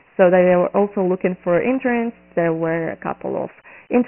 So that they were also looking for interns. There were a couple of